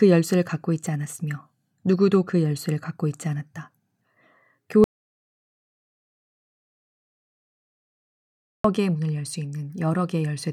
열쇠를 갖고 있지 않았으며 누구도 그 열쇠를 갖고 있지 않았다. 교회 개의 문을 열 수 있는 여러 개의 열쇠들이